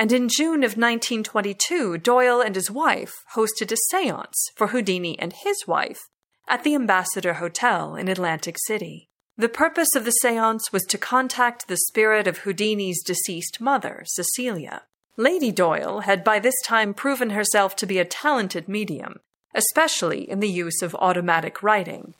and in June of 1922, Doyle and his wife hosted a seance for Houdini and his wife at the Ambassador Hotel in Atlantic City. The purpose of the seance was to contact the spirit of Houdini's deceased mother, Cecilia. Lady Doyle had by this time proven herself to be a talented medium especially in the use of automatic writing.